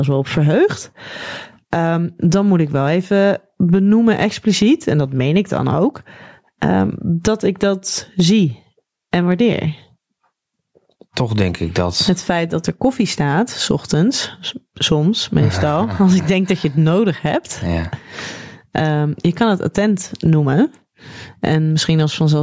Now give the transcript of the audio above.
wel op verheugd. Ehm, dan moet ik wel even benoemen expliciet, en dat meen ik dan ook, ehm, dat ik dat zie en waardeer. Toch denk ik dat. Het feit dat er koffie staat, s ochtends, soms, meestal, als ik denk dat je het nodig hebt. Ja. Ehm, je kan het attent noemen en misschien als